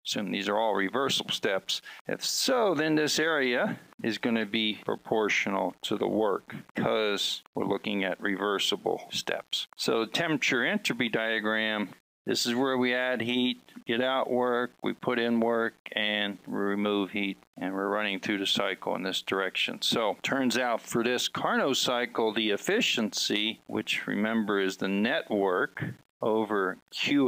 Assume these are all reversal steps. If so, then this area is going to be proportional to the work because we're looking at reversible steps. So temperature entropy diagram this is where we add heat, get out work, we put in work, and we remove heat. And we're running through the cycle in this direction. So turns out for this Carnot cycle, the efficiency, which remember is the net work over